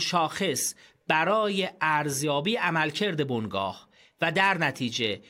شاخص برای ارزیابی عملکرد بنگاه و در نتیجه